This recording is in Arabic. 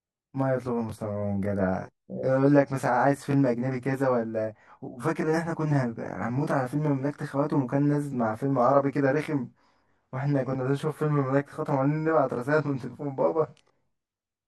ما يطلب المستمعون جدع يقول لك مثلا عايز فيلم اجنبي كذا ولا وفاكر ان احنا كنا هنبقى- هنموت على فيلم مملكة خواتم وكان نازل مع فيلم عربي كده رخم واحنا كنا عايزين نشوف فيلم مملكة خواتم وبعدين نبعت رسائل من تليفون بابا